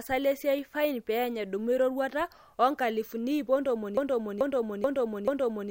ilasaak lesiai fain peiyany edumu eroruata 180,000